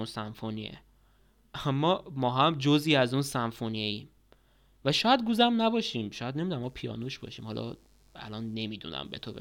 سمفونیه اما ما هم جزی از اون سمفونیه ایم و شاید گوزم نباشیم شاید نمیدونم ما پیانوش باشیم حالا الان نمیدونم به تو به